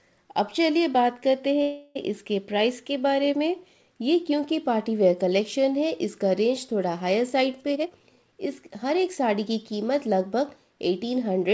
अब चलिए बात करते हैं इसके प्राइस के बारे में ये क्योंकि पार्टी वेयर कलेक्शन है इसका रेंज थोड़ा हायर साइड पे है इस हर एक साड़ी की कीमत लगभग